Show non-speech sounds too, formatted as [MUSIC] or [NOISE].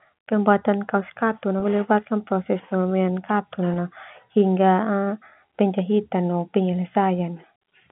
Pembuatan kaus katun ah melibatkan proses pamamean katun hingga [HESITATION] penjahitan no penyelesaian.